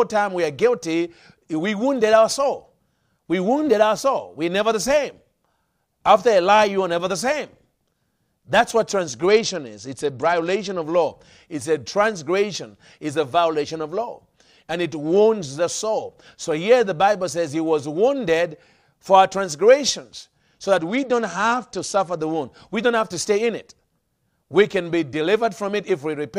time we are guilty? We wounded our soul. We wounded our soul. We're never the same. After a lie, you are never the same. That's what transgression is. It's a violation of law. It's a transgression. It's a violation of law. And it wounds the soul. So here the Bible says he was wounded for our transgressions so that we don't have to suffer the wound. We don't have to stay in it. We can be delivered from it if we repent